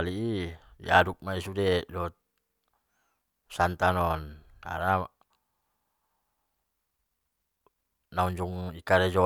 i di aduk mai sude dohto santan on naunjung i karejohon